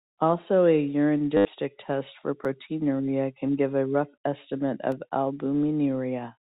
Also a urine dipstick test for proteinuria can give a rough estimate of albuminuria.